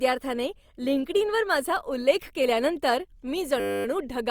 विद्यार्थ्याने लिंक्डइनवर माझा उल्लेख केल्यानंतर मी जणू